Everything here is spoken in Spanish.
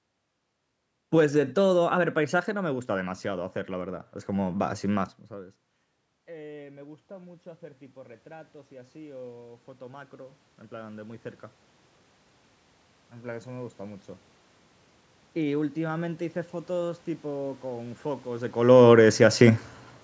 Pues de todo, a ver, paisaje no me gusta demasiado hacer, la verdad. Es como, va, sin más, ¿sabes? Eh, me gusta mucho hacer tipo retratos y así, o foto macro, en plan, de muy cerca. En plan, eso me gusta mucho. Y últimamente hice fotos tipo con focos de colores y así.